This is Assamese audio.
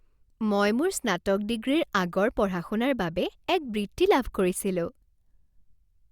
মই মোৰ স্নাতক ডিগ্ৰীৰ আগৰ পঢ়া শুনাৰ বাবে এক বৃত্তি লাভ কৰিছিলো।